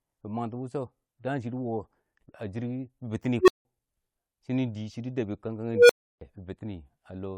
daan shɪ dɪ bɪtɪnɪ, a shɪrkɪ,shɪnɪn dɪɪ, shɪ dɪ bɪtɪnɪ kɛnkɛngɛ a dɪ